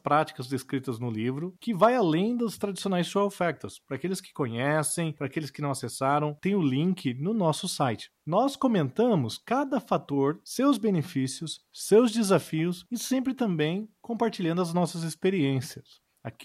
práticas descritas no livro, que vai além dos tradicionais 12 Factors. Para aqueles que conhecem, para aqueles que não acessaram, tem o link no nosso site. Nós comentamos cada fator, seus benefícios, seus desafios e sempre também compartilhando as nossas experiências aquilo